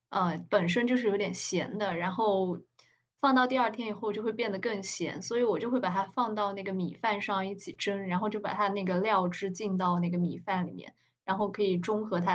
呃本身就是有点咸的，然后放到第二天以后就会变得更咸，所以我就会把它放到那个米饭上一起蒸，然后就把它那个料汁浸到那个米饭里面，然后可以中和它